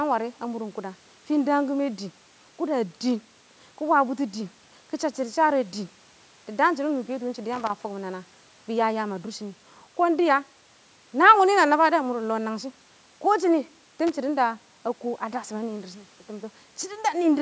warɪ a mʊrɪn kʊda, fɪɪn daam kɪmɛ dɪɪn kʊda dɪɪn, kɪ wa bʊtɔ dɪɪn kɪ chab shɪdɔ charɛ dɪɪn, dɪ daan shɪdɔ wɪnɪ mɪ kɛtʊ wɪ ɪng shɪdɔ yamba a fukkʊm nana bɪ ya yaam a dʊr shɪnɪ, kɔn dɪya naan wɪnɪ na naba dɔ a mʊrɪn yɪm lɔ nangshɪ. Kɔ wɛ shɛ nɪ tɪm shɪdɔn a kɔ a da shɪm a nɪɪn dɪrr shɪn nɛ, shɪdɔn da nɪɪn dɪrr